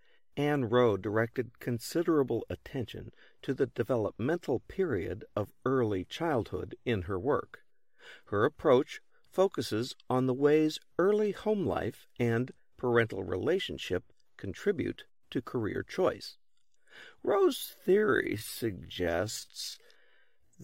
Anne Roe directed considerable attention to the developmental period of early childhood in her work. Her approach focuses on the ways early home life and parental relationship contribute to career choice. Roe's theory suggests